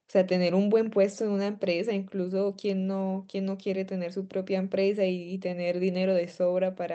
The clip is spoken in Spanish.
o sea, tener un buen puesto en una empresa, incluso quien no, quien no quiere tener su propia empresa y y tener dinero de sobra para,